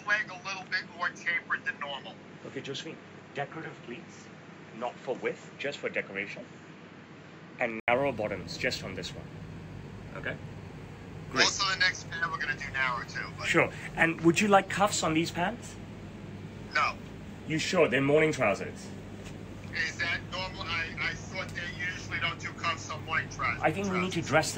the leg a little bit more tapered than normal. Okay, Josephine, decorative pleats, not for width, just for decoration. And narrow bottoms, just on this one. Okay? Great. on the next pair we're going to do now or two. But. Sure. And would you like cuffs on these pants? No. You sure? They're morning trousers. Is that normal? I, I thought they usually don't do cuffs on morning trousers. I think trousers. we need to dress